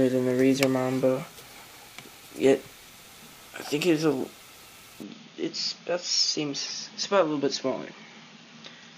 than the Razer Mamba yet I think it's a it's that seems it's about a little bit smaller.